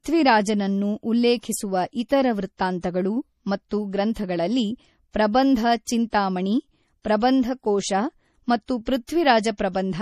ಪೃಥ್ವಿರಾಜನನ್ನು ಉಲ್ಲೇಖಿಸುವ ಇತರ ವೃತ್ತಾಂತಗಳು ಮತ್ತು ಗ್ರಂಥಗಳಲ್ಲಿ ಪ್ರಬಂಧ-ಚಿಂತಾಮಣಿ, ಪ್ರಬಂಧ ಕೋಶ ಮತ್ತು ಪೃಥ್ವಿರಾಜ ಪ್ರಬಂಧ